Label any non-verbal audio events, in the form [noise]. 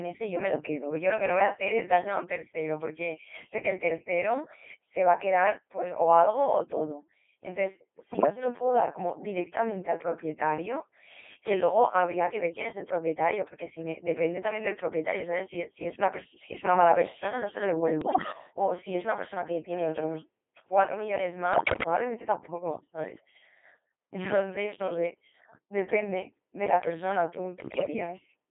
pertenece, yo me lo quedo. Yo lo que no voy a hacer es dárselo a un tercero, porque sé que el tercero se va a quedar, pues, o algo o todo. Entonces, si no se lo puedo dar como directamente al propietario, que luego habría que ver quién es el propietario, porque si me, depende también del propietario, ¿sabes? Si, si es una pers- si es una mala persona, no se lo devuelvo. O si es una persona que tiene otros cuatro millones más, pues probablemente tampoco, ¿sabes? [laughs] Entonces, no sé, depende de la persona. ¿Tú, tú qué harías?